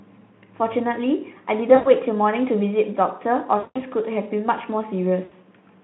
fortunately I didn't wait till morning to visit doctor or could have been much more serious